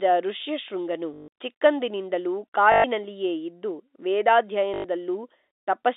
ಋಷ್ಯಶೃಂಗನು ಚಿಕ್ಕಂದಿನಿಂದಲೂ ಕಾಡಿನಲ್ಲಿಯೇ ಇದ್ದು ವೇದಾಧ್ಯಯನದಲ್ಲೂ